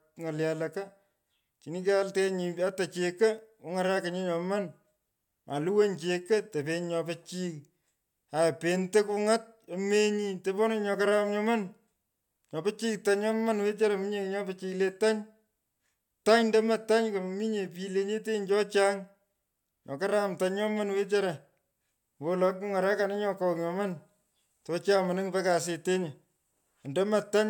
my’alee walaka. otini kaltenyi cheko. kuny’arakinyi nyoman. aa luwonyi cheko tepenyi nyo pichiy aya pento kuny’at omenyi toponenyi nyo karam nyoman. Nyoo pichiy tany nyooman wechara. mominye kigh nyo pichiy le tany. Tany ndomo tany komominye pich lenyetenyi cho chang. nyo karam tany nyoman wechara. ombowolo kikuny’arakenenyo kogh nyoman tochan munung asetenyi. ando mo tany